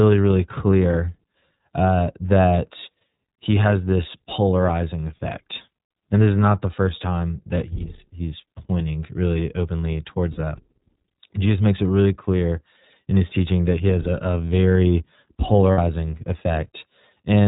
really clear uh, that he has this polarizing effect. And this is not the first time that he's he's pointing really openly towards that. Jesus makes it really clear in his teaching that he has a, a very polarizing effect. And